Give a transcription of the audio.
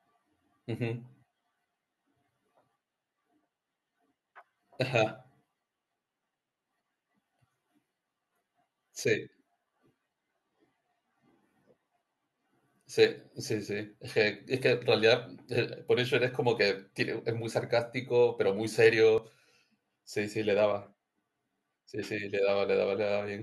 ujú, Ajá, sí, sí, sí, sí. Es que, es que en realidad, eh, por eso eres como que tiene- es muy sarcástico, pero muy serio. Sí, sí, le daba. Sí, sí, le daba, le daba, le daba bien.